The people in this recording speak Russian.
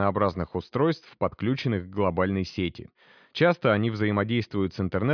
разнообразных устройств, подключенных к глобальной сети. Часто они взаимодействуют с интернетом